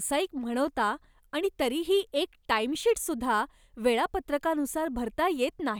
व्यावसायिक म्हणवता आणि तरीही एक टाइमशीटसुद्धा वेळापत्रकानुसार भरता येत नाही